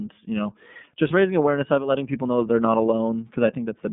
and you know just raising awareness of it letting people know they're not alone because i think that's the